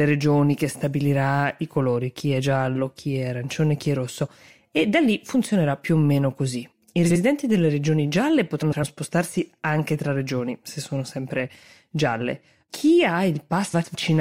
regioni che stabilirà i colori, chi è giallo, chi è arancione, chi è rosso e da lì funzionerà più o meno così. I residenti delle regioni gialle potranno spostarsi anche tra regioni, se sono sempre gialle. Chi ha il pass